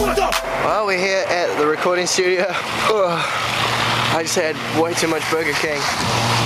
no Well, we're here at the recording studio. Ugh. I just had way too much Burger King.